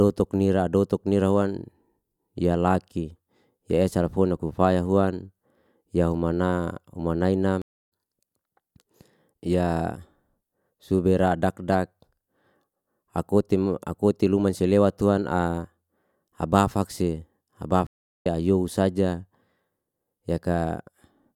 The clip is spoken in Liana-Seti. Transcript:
adotuk nira wan ya laki. Ya esalfu na kufaya huan, yahu mana hu manai inam, ya subera dakdak, aku wote mo aku wote luman sia lewat tuhan aba fakse you saja yaka